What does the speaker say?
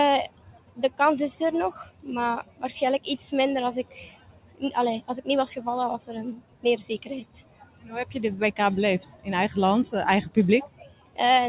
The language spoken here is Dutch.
de kans is er nog, maar waarschijnlijk iets minder. Als ik, als ik niet was gevallen, was er meer zekerheid. hoe heb je de WK beleefd? In eigen land, eh, eigen publiek? Eh,